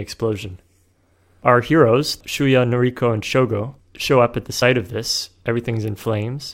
explosion. Our heroes, Shuya, Noriko, and Shogo, show up at the site of this. Everything's in flames,